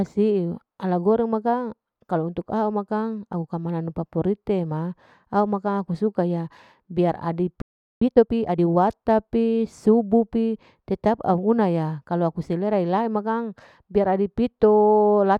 siu ala goreng ma kang kalu untuk au ma kang ala makanan paporite ma au ma kang aku suka ya biar adi pito pi, ade wata pi. subu pi. tetap au una ya kalu aku selera ilai makang biar ade pito